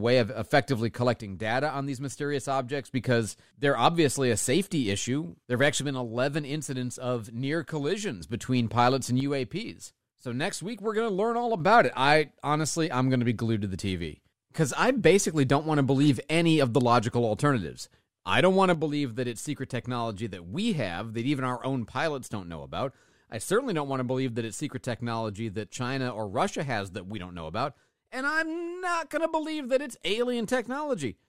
way of effectively collecting data on these mysterious objects because they're obviously a safety issue. There have actually been 11 incidents of near collisions between pilots and UAPs. So next week we're going to learn all about it. I honestly I'm going to be glued to the TV cuz I basically don't want to believe any of the logical alternatives. I don't want to believe that it's secret technology that we have that even our own pilots don't know about. I certainly don't want to believe that it's secret technology that China or Russia has that we don't know about. And I'm not going to believe that it's alien technology.